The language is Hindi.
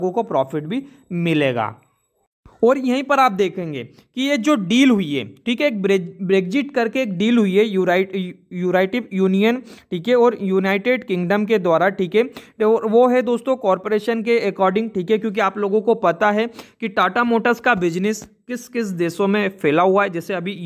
लोगों को प्रॉफिट भी मिलेगा और यहीं पर आप देखेंगे कि ये जो डील हुई है ठीक है एक ब्रेग्जिट करके एक डील हुई है यूराइट यूराइटिव यूनियन ठीक है और यूनाइटेड किंगडम के द्वारा ठीक है और वो है दोस्तों कॉरपोरेशन के अकॉर्डिंग ठीक है क्योंकि आप लोगों को पता है कि टाटा मोटर्स का बिजनेस किस किस देशों में फैला हुआ है जैसे अभी